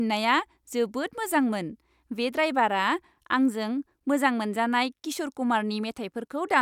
फैफिन्नाया जोबोद मोजांमोन। बे ड्राइवारा आंजों मोजां मोनजानाय किश'र कुमारनि मेथाइफोरखौ